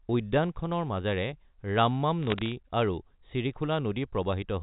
উদ্যানখনৰ মাজেৰে ৰাম্মাম নদী আৰু ছিৰিখোলা নদী প্ৰবাহিত